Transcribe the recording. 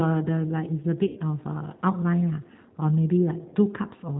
the the like it's a bit of a outline lah or maybe like two cups or